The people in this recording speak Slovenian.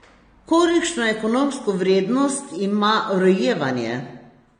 Kolikšno ekonomsko vrednost ima rojevanje?